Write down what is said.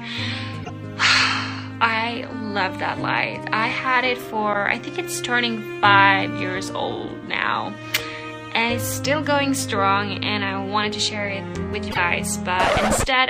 I love that light. I had it for, I think it's turning five years old now and it's still going strong and I wanted to share it with you guys but instead